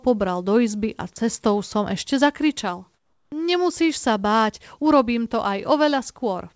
pobral do izby a cestou som ešte zakričal. Nemusíš sa báť, urobím to aj oveľa skôr.